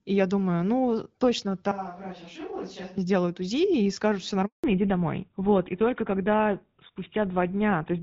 и я думаю, ну, точно та врач ошиблась, сейчас мне сделают УЗИ и скажут, все нормально, иди домой. Вот, и только когда спустя два дня, то есть